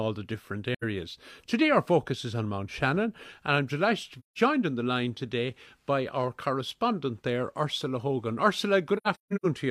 all the different areas. Today, our focus is on Mount Shannon, and I'm delighted to joined on the line today by our correspondent there, Ursula Hogan. Ursula, good afternoon to